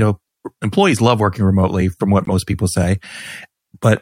know, employees love working remotely from what most people say, but